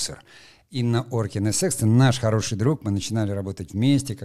Инна и Секстон, наш хороший друг. Мы начинали работать вместе